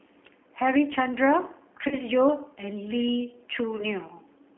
Harichandra Chris Yeo and Lee Choo Neo